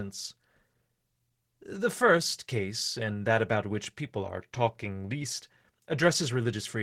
The first case, and that about which people are talking least, addresses religious